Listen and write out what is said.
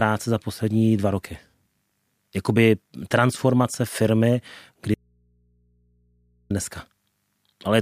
práce za poslední dva roky. Jakoby transformace firmy, kdy dneska. Ale je